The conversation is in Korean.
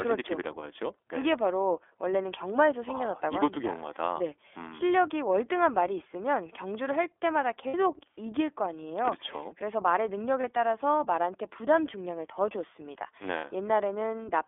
그렇죠. 핸디캡이라고 하죠. 네. 그게 바로 원래는 경마에서 아, 생겨났다고 아, 이것도 합니다. 경마다. 네. 음. 실력이 월등한 말이 있으면 경주를 할 때마다 계속 이길 거 아니에요. 그렇죠. 그래서 말의 능력에 따라서 말한테 부담 중량을 더 줬습니다. 네. 옛날에는